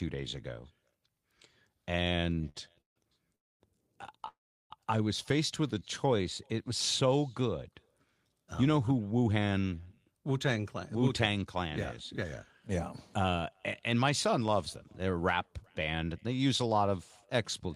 two days ago. And I was faced with a choice. It was so good. you know who Wuhan Wu Tang Clan Wu Tang Clan yeah, is? Yeah, yeah. Yeah. Uh, and my son loves them. They're a rap band. They use a lot of